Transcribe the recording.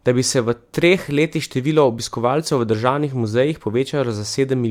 da bi se v treh letih število obiskovalcev v državnih muzejih povečalo za sedem